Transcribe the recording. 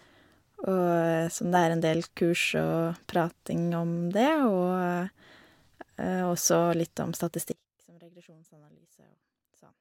Og, sånn, det er en del kurs og prating om det, og og så litt om statistikk, sånn.